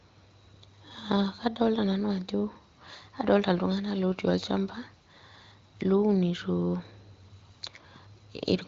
Kadolta nanu ajo, kadolta iltung'anak otii olchamba, lounito